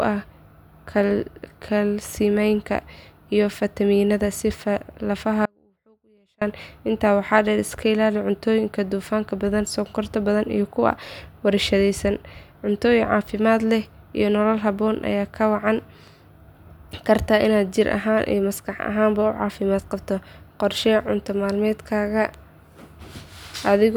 ah kalsiyamka iyo faytamiinada si lafahaagu Intaa waxaa dheer, iska ilaali cuntooyinka dufanka badan, sonkorta badan iyo kuwa la warshadeeyay. Cunto caafimaad leh iyo nolol habboon ayaa kaa caawin karta inaad jir ahaan iyo maskax ahaanba u caafimaad qabto. Qorshee cunto maalmeedkaaga adigoo